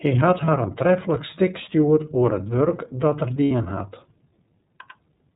Hy hat har in treflik stik stjoerd oer it wurk dat er dien hat.